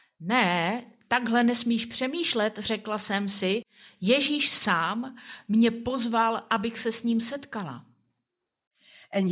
Nee, takhle nesmíš přemýšlet, řekla jsem si. Ježíš sám mě pozval, abych se s ním setkala. En